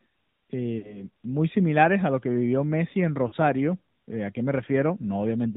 eh, muy similares a lo que vivió Messi en Rosario. Eh, ¿A qué me refiero? No, obviamente